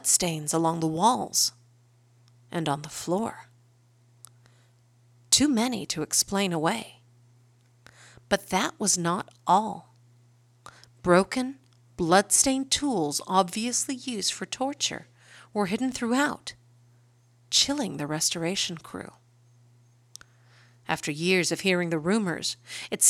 bloodstains along the walls and on the floor. Too many to explain away. But that was not all. Broken, bloodstained tools obviously used for torture were hidden throughout, chilling the restoration crew. After years of hearing the rumors, it